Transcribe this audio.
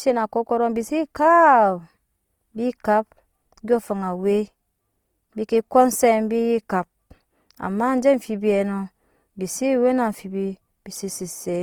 she na akɔrk bi se kap bi kap andyɔɔŋafan awe bike ko cunshe bi ye kap amma je am fibiɛ nɔ bi se we na amfibi bi se sese